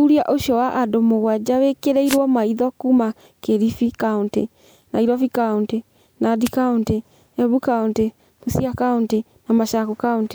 ũcio wa andũ mũgwanja wekĩrirũo maitho kuuma Kilifi County, Nairobi County, Nandi County, Embu County, Busia County, na Machakos County.